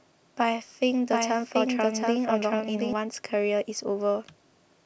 but I think the time for trundling along in one's career is over